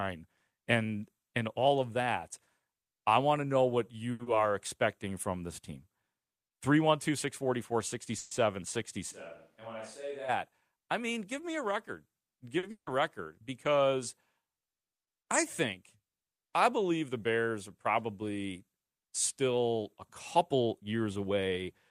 sign and and all of that. I want to know what you are expecting from this team. 312 644 67 And when I say that, I mean, give me a record. Give record because I think, I believe the Bears are probably still a couple years away